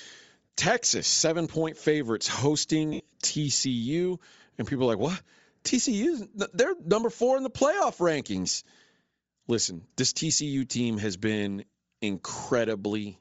Texas seven point favorites hosting TCU, and people are like, "What? TCU? They're number four in the playoff rankings." Listen, this TCU team has been incredibly